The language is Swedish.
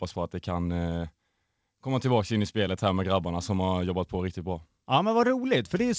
på att det kan eh, komma tillbaks in i spelet här med grabbarna som har jobbat på riktigt bra. Ja men vad roligt, för det är ju